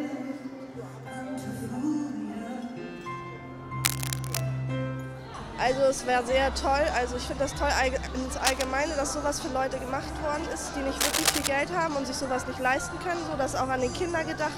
Also es wäre sehr toll. Also ich finde das toll ins Allgemeine, dass sowas für Leute gemacht worden ist, die nicht wirklich viel Geld haben und sich sowas nicht leisten können, so dass auch an den Kinder gedacht